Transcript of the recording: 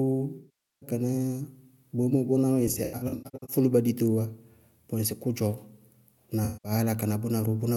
róó ka ná bʋná ŋsɩ áláñfʋlʋñba ditoówá, bʋwɛ ŋsɩ kʋdzɔɔ, ŋnáa? Baá yála ka ná bʋná ró, bʋná